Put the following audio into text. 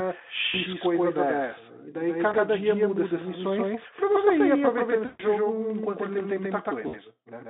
X coisa dessa. E daí cada dia muda essas missões para você ir aproveitando jogo enquanto ele não tem muita coisa, né?